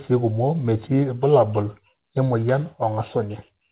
kumok, metii irbulabul lemuoyian oong'asunye.